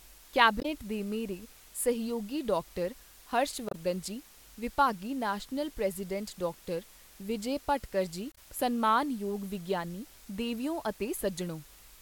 Cabinet ਦੇ ਮੇਰੇ ਸਹਿਯੋਗੀ ਡਾਕਟਰ ਹਰਸ਼ ਵਰਧਨ ਜੀ, ਵਿਭਾਗੀ national president doctor Vijay Bhatkar ji, ਸਨਮਾਨਯੋਗ ਵਿਗਿਆਨੀ, ਦੇਵੀਓ ਅਤੇ ਸੱਜਣੋਂ।